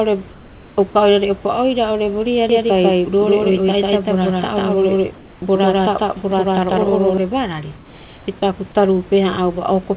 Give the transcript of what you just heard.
oo'ore, uka oirare'upa oira oo'ore bo riari, kai roo'ore oitaa'ita bo raata'oro ro'ore- bo raa- bo raataro'ore barari pita akukupita ruupee- haa'aauba o